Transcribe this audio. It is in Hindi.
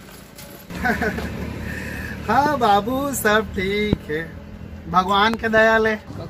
हाँ बाबू सब ठीक है भगवान के दया ले